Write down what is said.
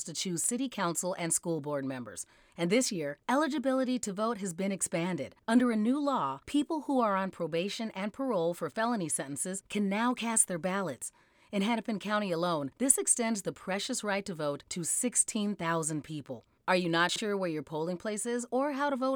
to choose city council and school board members. And this year, eligibility to vote has been expanded. Under a new law, people who are on probation and parole for felony sentences can now cast their ballots. In Hennepin County alone, this extends the precious right to vote to 16,000 people. Are you not sure where your polling place is or how to vote